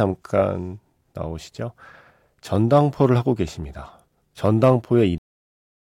잠깐 나오시죠. 전당포를 하고 계십니다. 전당포의